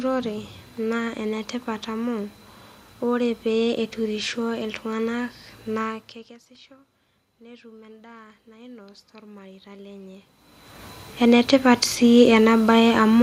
enturore naa enetipat amu ore pee eturisho iltung'ana naa kekesisho netum endaa nainos tolmareita lenye. Enetipat sii ena bae amu